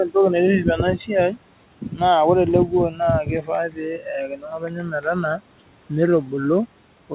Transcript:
entoki naitiship ena siai naa ore ele kuo naa kifaa pee eyakini ngotonye mee taanaa mitubulu